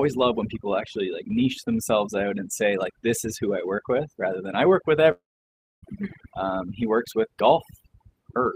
always love when people actually like niche themselves out and say like this is who I work with, rather than I work with Mm-hmm. Um, he works with golfers,